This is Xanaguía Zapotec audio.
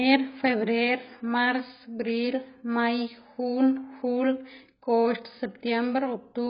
febrer mars bril may jun jul goxt septiembr oktubr